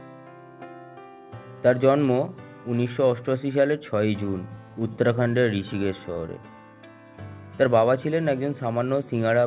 তার জন্ম উনিশশো অষ্টআশি সালের ছয়ই জুন উত্তরাখণ্ডের ঋষিকেশ শহরে তার বাবা ছিলেন একজন সামান্য সিঙাড়া